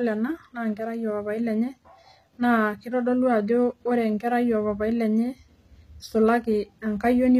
ena, naa enkerai oo papai lenye. Naa kitodolu ajo ore, enkerai oo papai lenye eisulaki enkayioni